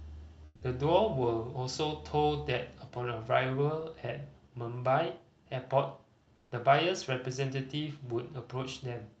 the duo were also told that upon arrival at Mumbai Airport the buyer's representative would approach them